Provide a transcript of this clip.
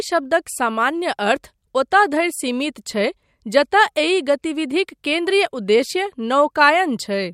शब्दक सामान्य अर्थ ओतय धरि सीमित छै जतय एहि गतिविधिक केन्द्रीय उद्देश्य नौकायन छै।